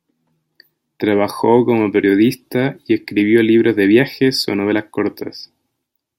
Trabajó como periodista y escribió libros de viajes o novelas cortas.